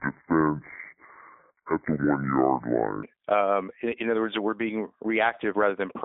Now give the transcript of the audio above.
defense at the one yard line. Um, in, in, other words, that we're being reactive rather than